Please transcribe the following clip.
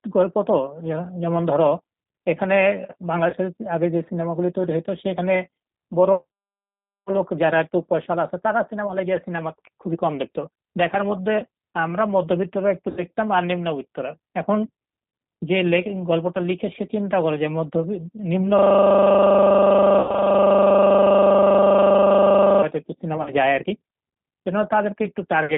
গল্প তো যে- যেমন ধরো এখানে বাংলাদেশের আগে যে সিনেমাগুলি তৈরি হতো সেখানে বড় লোক যারা একটু পয়সাওয়ালা আছে তারা সিনেমা হলে গিয়ে সিনেমা খুবই কম দেখতো দেখার মধ্যে আমরা মধ্যবিত্তরা একটু দেখতাম আর নিম্নবিত্তরা এখন যে লেখ- গল্পটা লিখে সে চিন্তা করে যে মধ্য নিম্নবিত্ত হয়তো একটু সিনেমায় যায় আর কি যেন তাদেরকে একটু টার্গেট